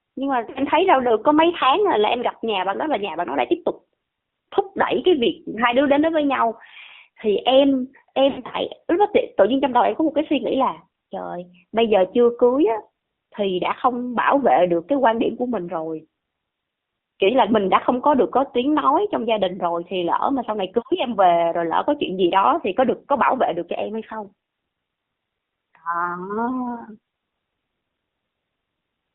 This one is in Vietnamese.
nhưng mà em thấy đâu được có mấy tháng rồi là em gặp nhà bạn đó là nhà bạn đó lại tiếp tục thúc đẩy cái việc hai đứa đến đó với nhau thì em em lại lúc đó tự, tự nhiên trong đầu em có một cái suy nghĩ là trời bây giờ chưa cưới á, thì đã không bảo vệ được cái quan điểm của mình rồi kiểu như là mình đã không có được có tiếng nói trong gia đình rồi thì lỡ mà sau này cưới em về rồi lỡ có chuyện gì đó thì có được có bảo vệ được cho em hay không à,